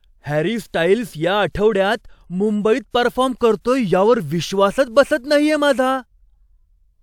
Harry Styles या आठवड्यात मुंबईत परफॉर्म करतोय यावर विश्वासच बसत नाहीये माझा.